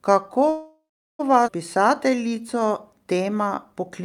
Kako vas pisateljico tema